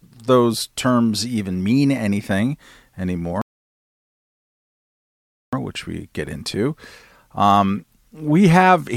those terms even mean anything anymore, which we get into. Um, we have